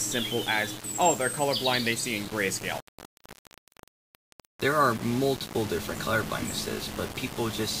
simple as, oh, they're colorblind, they see in grayscale. There are multiple different color blindnesses, but people just